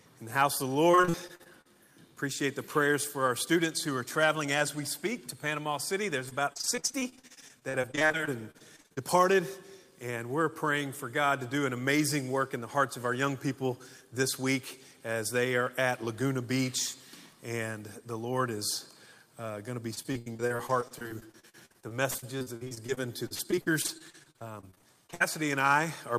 in the house of the Lord. Appreciate the prayers for our students who are traveling as we speak to Panama City. There's about 60 that have gathered and departed, and we're praying for God to do an amazing work in the hearts of our young people this week as they are at Laguna Beach, and the Lord is uh, going to be speaking to their heart through the messages that He's given to the speakers. Um, Cassidy and I are